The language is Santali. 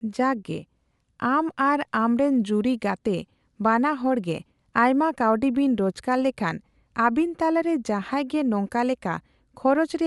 ᱡᱟᱠ ᱜᱮ, ᱟᱢ ᱟᱨ ᱟᱢᱨᱮᱱ ᱡᱩᱨᱤ ᱜᱟᱛᱮ ᱵᱟᱱᱟ ᱦᱚᱲᱜᱮ ᱟᱭᱢᱟ ᱠᱟᱣᱰᱤ ᱵᱤᱱ ᱨᱳᱡᱽᱜᱟᱨ ᱞᱮᱠᱷᱟᱱ, ᱟᱵᱤᱱ ᱛᱟᱞᱟᱨᱮ ᱡᱟᱦᱟᱸᱭ ᱜᱮ ᱱᱚᱝᱠᱟ ᱞᱮᱠᱟ ᱠᱷᱚᱨᱚᱪ